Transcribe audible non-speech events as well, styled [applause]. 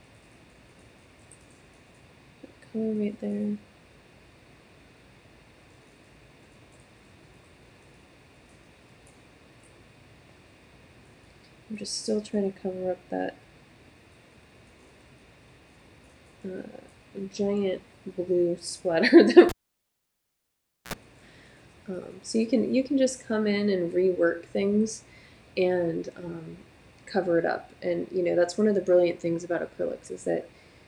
Color right there. I'm just still trying to cover up that uh, giant blue splatter [laughs] that Um, so you can you can just come in and rework things and um, cover it up. And you know that's one of the brilliant things about acrylics is that